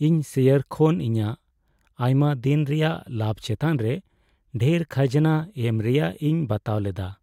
ᱤᱧ ᱥᱮᱭᱟᱨ ᱠᱷᱚᱱ ᱤᱧᱟᱹᱜ ᱟᱭᱢᱟ ᱫᱤᱱ ᱨᱮᱭᱟᱜ ᱞᱟᱵᱷ ᱪᱮᱛᱟᱱ ᱨᱮ ᱰᱷᱮᱨ ᱠᱷᱟᱡᱽᱱᱟ ᱮᱢ ᱨᱮᱭᱟᱜ ᱤᱧ ᱵᱟᱛᱟᱣ ᱞᱮᱫᱟ ᱾